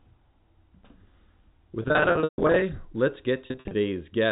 With that out of the way, let's get to today's